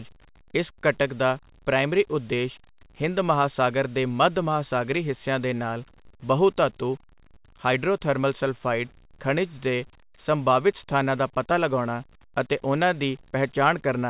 ਇਸ ਘਟਕ ਦਾ ਪ੍ਰਾਇਮਰੀ ਉਦੇਸ਼ ਹਿੰਦ ਮਹਾਸਾਗਰ ਦੇ ਮੱਧ ਮਹਾਸਾਗਰੀ ਹਿੱਸਿਆਂ ਦੇ ਨਾਲ ਬਹੁ ਧਾਤੁ ਹਾਇਡ੍ਰੋਥਰਮਲ ਸਲਫਾਇਡ ਖਣਿਜ ਦੇ ਸੰਭਾਵਿਤ ਸਥਾਨਾਂ ਦਾ ਪਤਾ ਲਗਾਉਣਾ ਅਤੇ ਉਨ੍ਹਾਂ ਦੀ ਪਹਿਚਾਣ ਕਰਨਾ